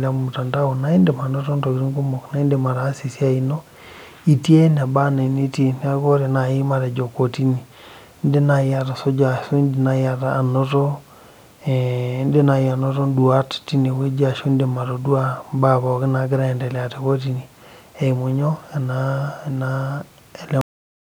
ele mutandao naa indiim anoto intokitin kumok naa indiim ataasa esiai ino itii enebanaa enitii neeku ore naaji matejo kotini indiim naaji atusuja ashua indiim naaji anoto induat tine wueji ashu indiim atodua imbaa pookin naagira aaendelea tekotini eimu ele